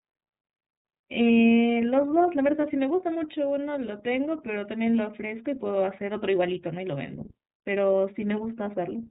Eh, los dos, la verdad, si me gusta mucho uno, lo tengo, pero también lo ofrezco y puedo hacer otro igualito, ¿no? Y lo vendo. Pero sí me gusta hacerlo.